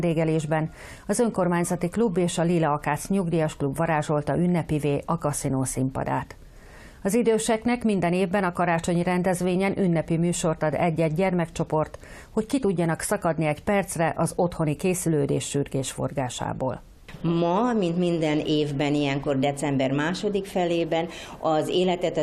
megvendégelésben. Az önkormányzati klub és a Lila Akác Nyugdíjas Klub varázsolta ünnepivé a kaszinó színpadát. Az időseknek minden évben a karácsonyi rendezvényen ünnepi műsort ad egy-egy gyermekcsoport, hogy ki tudjanak szakadni egy percre az otthoni készülődés forgásából. Ma, mint minden évben, ilyenkor december második felében az életet